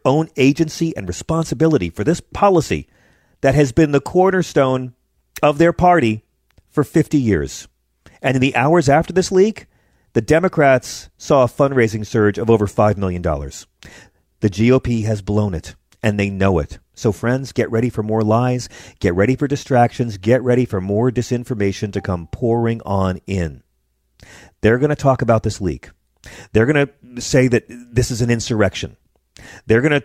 own agency and responsibility for this policy that has been the cornerstone of their party for 50 years. And in the hours after this leak, the Democrats saw a fundraising surge of over $5 million. The GOP has blown it, and they know it. So, friends, get ready for more lies, get ready for distractions, get ready for more disinformation to come pouring on in. They're going to talk about this leak. They're going to say that this is an insurrection. They're going to